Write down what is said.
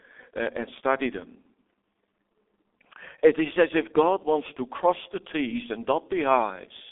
uh, and study them. It is as if God wants to cross the T's and dot the I's.